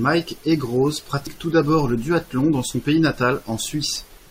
Mike Aigroz pratique tout d'abord le duathlon dans son pays natal en Suisse.